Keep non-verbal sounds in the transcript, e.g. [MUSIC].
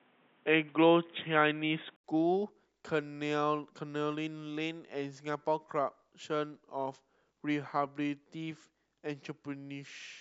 Anglo Chinese School [UNINTELLIGIBLE] Canning Lane and Singapore Corporation of [UNINTELLIGIBLE]